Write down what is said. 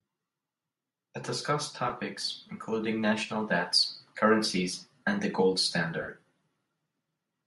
It discussed topics including national debts, currencies, and the gold standard.